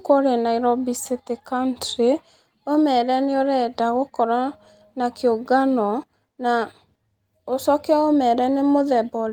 kũri Nairobi City Country ũmere nĩúũenda gũkorwo na kĩungano na ũcoke ũmere nĩ mũthemba